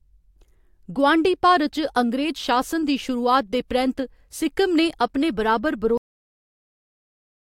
गुआंढी भारत च अंग्रेज शासन दी शुरुआत दे परैंत्त, सिक्किम ने अपने बराबर बरोधी